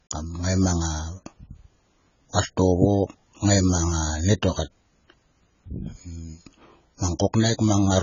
Kam ngai mang a vartov. ngai mang anieto kat. Mang koknaik mang